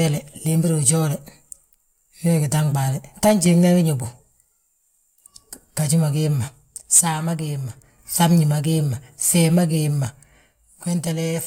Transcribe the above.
uŧeele, limbiri ujoole, wee gí tan ɓaale. Tan njiŋne wi ñóbu, gaju ma gee ma, saama gee ma, fŧamñi ma gee ma, nŧee ma gee ma, wéntele